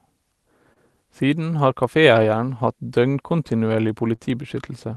Siden har kaféeieren hatt døgnkontinuerlig politibeskyttelse.